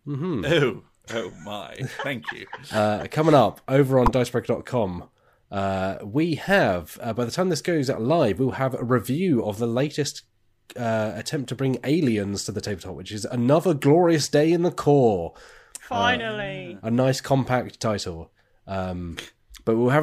Mm-hmm. Oh, oh my! Thank you. Uh, coming up over on dicebreaker.com. Uh, we have, uh, by the time this goes out live, we'll have a review of the latest uh, attempt to bring aliens to the tabletop, which is another glorious day in the Corps. Finally, uh, a nice compact title. Um, but we'll have